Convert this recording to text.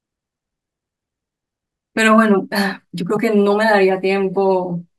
Pero bueno, ah, yo creo que no me daría tiempo